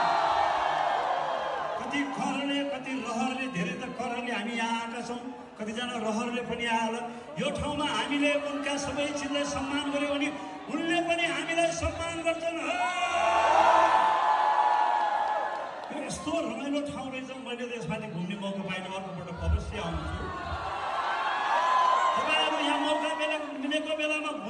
पाएका छौँ कतिजना रहरले पनि आएर यो ठाउँमा हामीले उनका सबै चिजलाई सम्मान गऱ्यौँ भने उनले पनि हामीलाई सम्मान गर्छन् यो यस्तो रमाइलो ठाउँ रहेछ मैले त घुम्ने मौका पाइनँ अर्कोपल्ट अवश्य आउँछु तपाईँहरू यहाँ मौका बेला मिलेको बेलामा